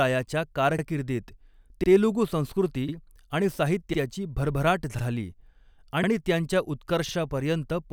कारकिर्दीत तेलुगू संस्कृती आणि साहित्याची भरभराट झाली आणि त्यांच्या उत्कर्षापर्यंत